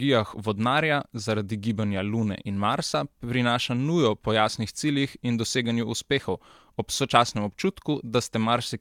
energijah Vodnarja zaradi gibanja Lune in Marsa prinaša nujo po jasnih ciljih in doseganju uspehov, ob sočasnem občutku, da ste marsikaj